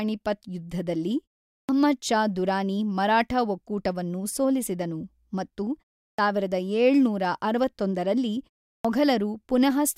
ಪಾಣಿಪತ್ ಯುದ್ಧದಲ್ಲಿ ಅಹ್ಮದ್ ಷಾ ದುರಾನಿ ಮರಾಠ ಒಕ್ಕೂಟವನ್ನು ಸೋಲಿಸಿದನು ಮತ್ತು ಸಾವಿರದ ಏಳುನೂರ ಅರವತ್ತೊಂದರಲ್ಲಿ ಮೊಘಲರು